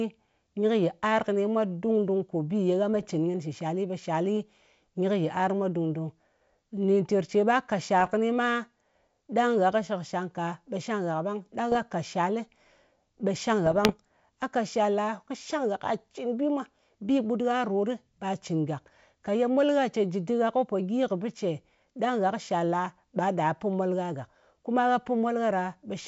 nyɨ kɨ yiar kɨni mwa dùng-dung, kò bi ye gha me cɨn kɨnɨ shɨ shali, ɓe shali nyɨ kɨ yiar mwa dung-dung. Ńɗin ter ce ɓe gha kàt shàl kɨni ma, ɗang gha kɨ shɨkshang ka, ɓe shang ngha ka ɓang. Ɗang gha kàt shali, ɓe shang gha ɓang. A ka shal ɗa ɓe shang gha ka cɨn bi mwa. Bi ɓut gha rot, ɓa cɨ̀n gàk. Ka yye mol gha ce jɨ dɨr gha ko po gyi kɨ bɨ cè, ɗang gha kɨ shal ɗa, ɓa ɗà pin mol gha gàk. Kuma gah pɨn mol gha ɗa, ɓe